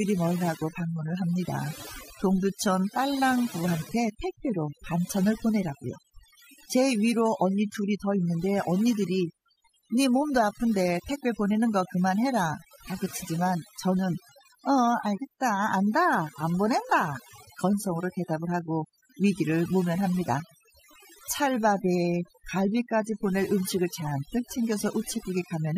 멀다고 방문을 합니다. 동두천 딸랑구한테 택배로 반찬을 보내라고요. 제 위로 언니 둘이 더 있는데 언니들이 네 몸도 아픈데 택배 보내는 거 그만해라. 다그치지만 저는 어 알겠다 안다 안 보낸다 건성으로 대답을 하고 위기를 모면합니다. 찰밥에 갈비까지 보낼 음식을 잔뜩 챙겨서 우체국에 가면은